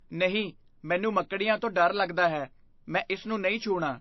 ਨਹੀਂ! ਮੈਨੂੰ ਮੱਕੜੀਆਂ ਤੋਂ ਡਰ ਲੱਗਦਾ ਹੈ। ਮੈਂ ਇਸ ਨੂੰ ਨਹੀਂ ਛੂਹਣਾ